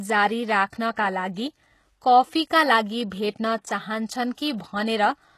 जारी राख्नाका लागि कफीका लागि भेट्न चाहन्छन् कि भनेर